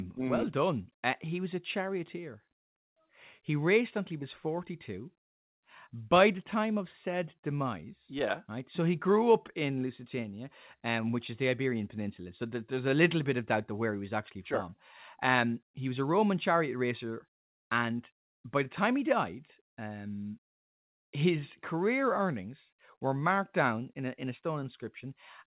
Mm. Well done. Uh, he was a charioteer. He raced until he was 42 by the time of said demise. Yeah. Right. So he grew up in Lusitania, um, which is the Iberian Peninsula. So th- there's a little bit of doubt to where he was actually sure. from. Um, he was a Roman chariot racer, and by the time he died, um, his career earnings were marked down in a, in a stone inscription,